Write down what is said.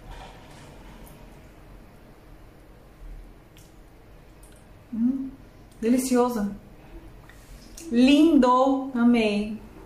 Hum, delicioso. Lindo. Amei.